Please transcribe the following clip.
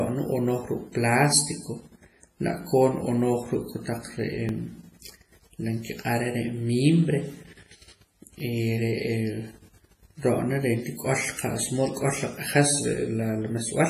ro'na b'anooj ruu' plástico la'koon b'anooj ruu' kotaq re'ee la nkiq'ar re' ree mimbre re'ee ro'na re' nrik'ol qa'sa moo nrik'ol la q'ajas laa la meesb'al